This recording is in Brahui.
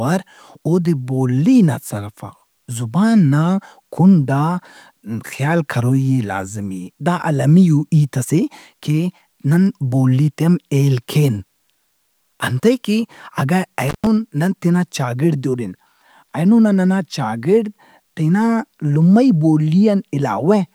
اواراودے بولی نا طرف آ، زبان نا کُنڈ ا خیال کروئی اے لازمی۔ دا المیئو ہیتس اے کہ نن بولیتے ان ہیل کین۔ انتئے کہ اگہ اینونن تینا چاگڑِد ئے ہُرن اینو ننا چاگڑد تینا لمئی بولی ان علاوہ